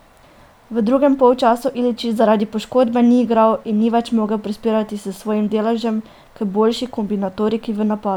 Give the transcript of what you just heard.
V drugem polčasu Iličić zaradi poškodbe ni igral in ni več mogel prispevati s svojim deležem k boljši kombinatoriki v napadu.